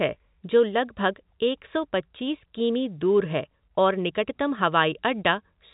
है जो लगभग एल सौ पचीस किमी दूर है और निकटतम हवाई अड्डा